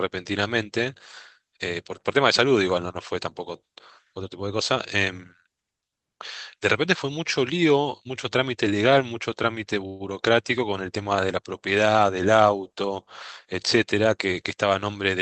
repentinamente, eh, por, por tema de salud igual, no, no fue tampoco otro tipo de cosa. em, de repente fue mucho lío, mucho trámite legal, mucho trámite burocrático con el tema de la propiedad, del auto, etcétera, que, que estaba a nombre